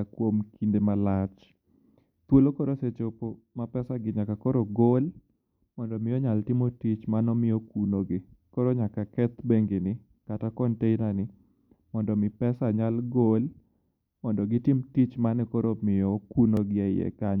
kuom kinde malach. Thuolo koro osechopo ma pesa gi nyaka koro gol mondo mi onyal timo tich mane omiyo okuno gi. Koro nyaka keth bengi ni kata container ni mondo mi pesa nyal gol mondo gitim tim mane koro omiyo okunogi e yie kanyo